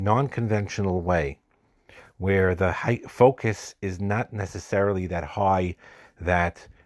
non conventional way, where the focus is not necessarily that high that